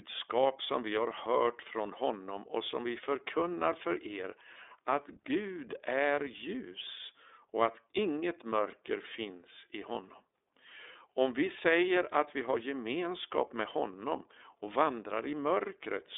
budskap som vi har hört från honom och som vi förkunnar för er, att Gud är ljus och att inget mörker finns i honom. Om vi säger att vi har gemenskap med honom och vandrar i mörkret